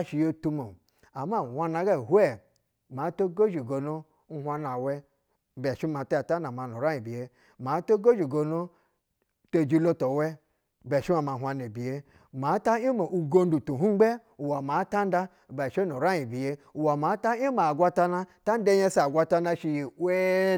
yo tumo ama uhwana ga hwɛ maa to gozhigono uhwana wɛ ibɛ shɛ ti zhɛ ta nama nu raiɧ biye, maa to gozhigono tejilo tuwɛ ibɛ shɛ nu raiɧ biye, ti yima agwatana, tanƌa anyɛsɛ agwatana shɛ yi ‘wɛɛtu,